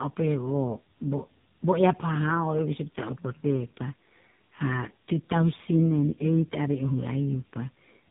opa'ope bo bo eapaaha'oo bisio pita opapeepa. Ha tuutausen en eit aarei o huraiupa,